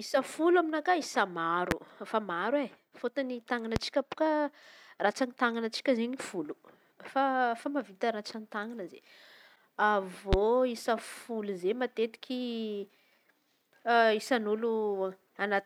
Isa folo aminakà isa maro ,efa maro e fôtony tan̈anantsika bôaka ratsan-tan̈anantsika izen̈y folo efa efa mahavita rantsa-tan̈ana izen̈y. Avy eo isa folo zey matetiky isany olo